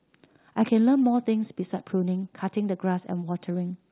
I can learn more things beside pruning cutting the grass and watering